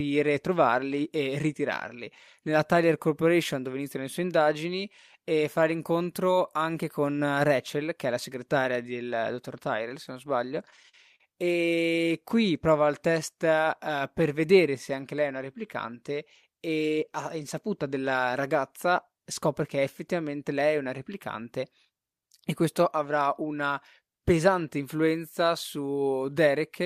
scoprire, trovarli e ritirarli. Nella Tyler Corporation, dove iniziano le sue indagini, e fa l'incontro anche con eh, Rachel, che è la segretaria del eh, dottor Tyrell, se non sbaglio, e qui prova il test uh, per vedere se anche lei è una replicante e a insaputa della ragazza scopre che effettivamente lei è una replicante e questo avrà una pesante influenza su Derek,